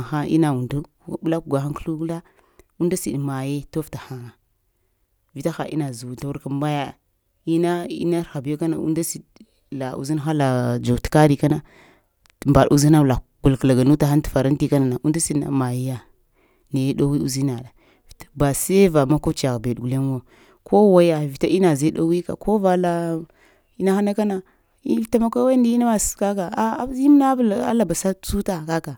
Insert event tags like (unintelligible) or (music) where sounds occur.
həŋa, inna unndu, gu ɓəlakw gahaŋ kəluta, unnda siɗi maye tof tahəŋa, vita ha inna zə tawur maya inna-innarha baw kana unnda siɗ la uzinha la dzow tə karikana mbaɗuzina lakw gol kəlaga nuŋ təhəŋ tə faranti na, unnda siɗna maiya naye ɗowi uzina lamuŋ ba sai va makociyagh bewu guleŋwo, ko wayu inna zəe dowika kova la inahana kanu eh tamaka weɗ nda ina zə kaka a'ah (unintelligible) sa zuta kaka.